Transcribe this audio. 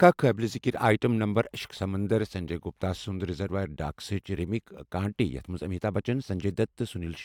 اکھ قٲبل ذکر آئٹم نمبر 'عشق سمندر'، سنجے گپتا سنٛد 'ریزروائر ڈاگسٕچ' ریمیک 'کانٹے' یتھ منٛز امیتابھ بچن، سنجے دت، تہٕ سنیل